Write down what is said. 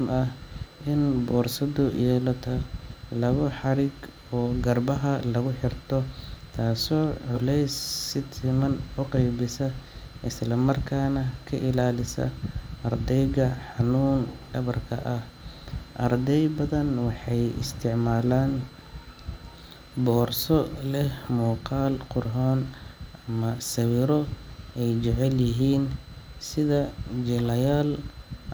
ah in boorsadu yeelato laba xarig oo garbaha laga xiro, taasoo culeyska si siman u qaybisa isla markaana ka ilaalisa ardayga xanuun dhabarka ah. Arday badan waxay isticmaalaan boorso leh muuqaal qurxoon ama sawirro ay jecel yihiin sida jilaayaal